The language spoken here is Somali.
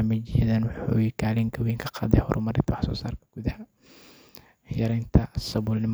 barnamijadan wexey kalin weyn ka qatan hormarka wax soo sarka gudaha, yarenta saboolnimada